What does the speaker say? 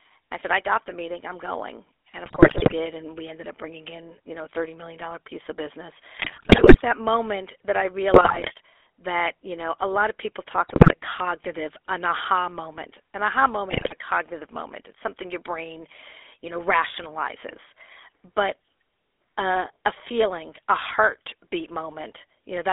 I said, I got the meeting, I'm going. And of course I did. And we ended up bringing in, you know, a $30 million piece of business. But it was that moment that I realized that, you know, a lot of people talk about a cognitive, an aha moment. An aha moment is a cognitive moment, it's something your brain, you know, rationalizes. But uh, a feeling, a heartbeat moment, you know, that's